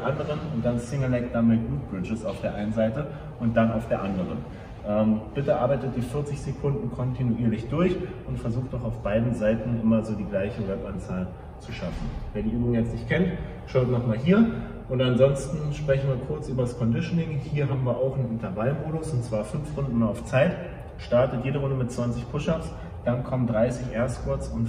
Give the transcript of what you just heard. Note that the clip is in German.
anderen und dann Single Leg Dumbbell Glute Bridges auf der einen Seite und dann auf der anderen. Ähm, bitte arbeitet die 40 Sekunden kontinuierlich durch und versucht doch auf beiden Seiten immer so die gleiche Webanzahl zu schaffen. Wer die Übung jetzt nicht kennt, Schaut nochmal hier. Und ansonsten sprechen wir kurz über das Conditioning. Hier haben wir auch einen Intervallmodus und zwar fünf Runden auf Zeit. Startet jede Runde mit 20 Push-Ups, dann kommen 30 Air Squats und